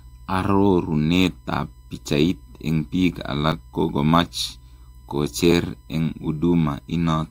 Arorunet ap pichait, eng pik alak kokomach kocher eng huduma inaton